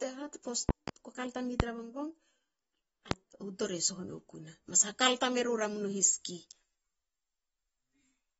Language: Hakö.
ko kalta nigi tra bongbong u tor e soho nokune. Mas hakalta meru ramun u hiski